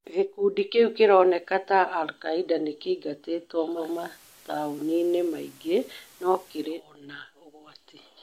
Gĩkũndĩ kĩũ kĩroneka ta alkaida nĩkĩingatĩtwo mataũnĩ- nĩ maĩngĩ no kĩrĩ ona ũgwati